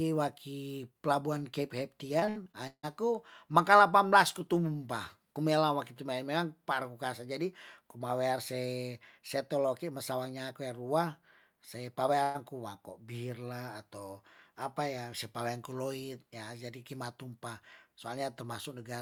kiwaki pelabuhan ke peptian nyaku maka lapang blas tu tumumpa, kumela waki tumean mean, par ku kasa. Jadi, kumawea se se tou loki, me sawang nyaku erua, se pawerang kua ko, bir lah, atau apa ya se pang laeng kuloit ya jadi kima tumpah, soalnya termasuk